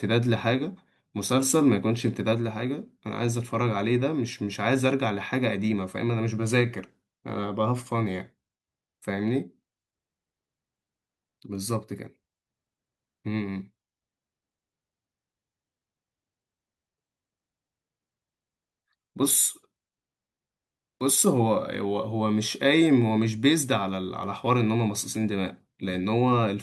امتداد لحاجه مسلسل ما يكونش امتداد لحاجه انا عايز اتفرج عليه ده مش مش عايز ارجع لحاجه قديمه فاهم انا مش بذاكر انا بهفن يعني فاهمني بالظبط كده امم إمم. بص بص هو هو هو مش قايم هو مش بيزد على ال- على حوار ان هم مصاصين دماء لان هو